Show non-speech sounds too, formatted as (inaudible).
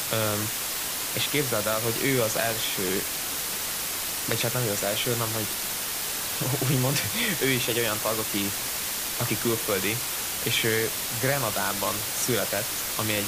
Öm, és képzeld el, hogy ő az első, vagy hát nem ő az első, nem, hogy (laughs) úgymond ő is egy olyan tag, aki, aki külföldi, és ő Grenadában született, ami egy